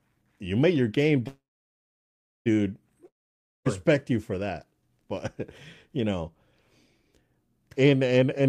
you made your game, dude. respect you for that. But you know, and and and